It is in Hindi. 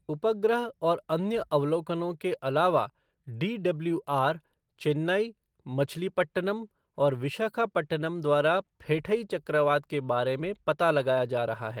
उपग्रह और अन्य अवलोकनों के अलावा डीडब्लूआर चेन्नई, मछलीपट्टनम और विशाखापट्टनम द्वारा भी फेठई चक्रवात के बारे में पता लगाया जा रहा